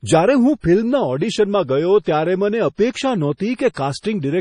જ્યારે હું ફિલ્મના ઓડિશનમાં ગયો ત્યારે મને અપેક્ષા નહોતી કે કાસ્ટિંગ